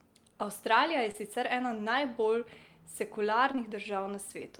Avstralija je sicer ena najbolj sekularnih držav na svetu.